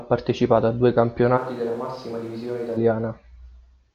partecipato a due campionati della massima divisione italiana.